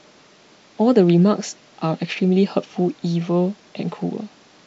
all the remarks are extremely hurtful evil and cruel